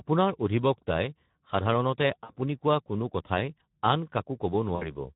আপোনাৰ অধিবক্তাই সাধাৰণতে আপুনি কোৱা কোনো কথাই আন কাকো ক’ব নোৱাৰিব।